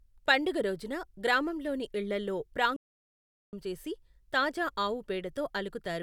పండుగ రోజున, గ్రామంలోని ఇళ్ళల్లో ప్రాంగణాలను చేసి తాజా ఆవు పేడతో అలుకుతారు.